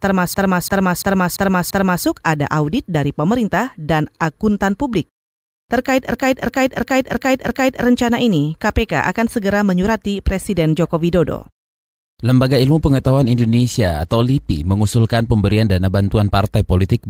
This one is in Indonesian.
termasuk ada audit dari pemerintah dan akuntan publik. Terkait rencana ini, KPK akan segera menyurati Presiden Joko Widodo. Lembaga Ilmu Pengetahuan Indonesia atau LIPI mengusulkan pemberian dana bantuan partai politik